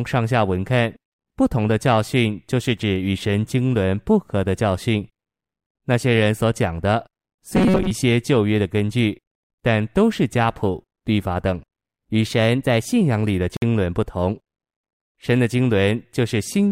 上下文看，不同的教训就是指与神经纶不合的教训。那些人所讲的虽有一些旧约的根据，但都是家谱、律法等，与神在信仰里的经纶不同。神的经纶就是新